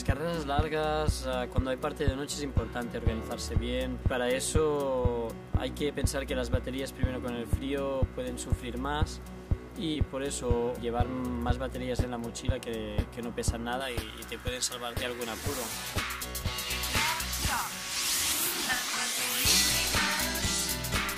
carreras largas, ah, cuando hay parte de noche es importante organizarse bien. Para eso hay que pensar que las baterías primero con el frío pueden sufrir más y por eso llevar más baterías en la mochila que, no pesan nada y, te pueden salvar de algún apuro.